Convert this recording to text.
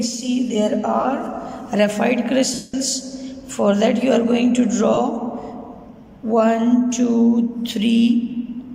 see there are raphide crystals. For that you are going to draw 1, 2, 3,